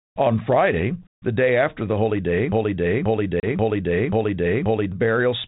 On Friday, the day after the holy day, burial